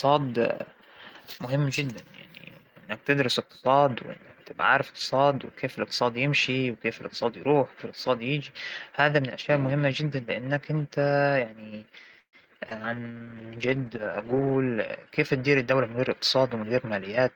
اللى تدل على إزدهار ورقى الامم، إنه كيف بنعرف أنه هاى الدولة وهاى الأمة عندها حصيلة لغوية أو عندها ثروة أدبية